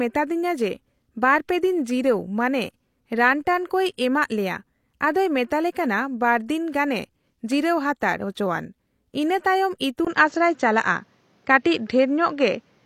ᱢᱮᱛᱟᱫᱤᱧᱟᱹ ᱡᱮ ᱵᱟᱨᱯᱮᱫᱤᱱ ᱡᱤᱨᱟᱹᱣ ᱢᱟᱱᱮ ᱨᱟᱱᱴᱟᱱ ᱠᱩᱭ ᱮᱢᱟᱜ ᱞᱮᱭᱟ ᱟᱫᱚᱭ ᱢᱮᱛᱟᱞᱮ ᱠᱟᱱᱟ ᱵᱟᱨᱫᱤᱱ ᱜᱟᱱᱮ ᱡᱤᱨᱟᱹᱣ ᱦᱟᱛᱟᱲ ᱚᱪᱚᱣᱟᱱ ᱤᱱᱟᱹ ᱛᱟᱭᱚᱢ ᱤᱛᱩᱱ ᱟᱥᱲᱟᱭ ᱪᱟᱞᱟᱜ ᱟ ᱠᱟᱴᱤᱪ ᱰᱷᱮᱨᱧᱚᱜ ᱜᱮ